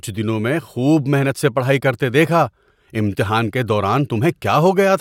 کچھ دنوں میں خوب محنت سے پڑھائی کرتے دیکھا۔ امتحان کے دوران تمہیں کیا ہو گیا